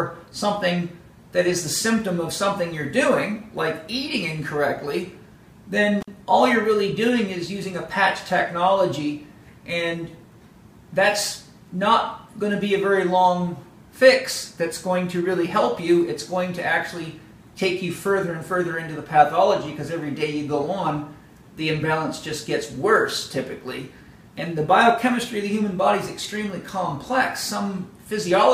something that is the symptom of something you're doing, like eating incorrectly, then all you're really doing is using a patch technology, and that's not going to be a very long fix that's going to really help you. It's going to actually take you further and further into the pathology because every day you go on, the imbalance just gets worse typically. And the biochemistry of the human body is extremely complex. Some physiology